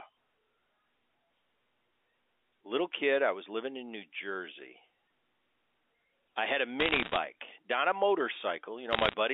little kid, I was living in New Jersey. I had a mini bike, not a motorcycle. You know, my buddies